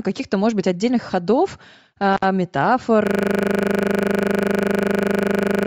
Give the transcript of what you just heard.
каких-то, может быть, отдельных ходов, э, метафор,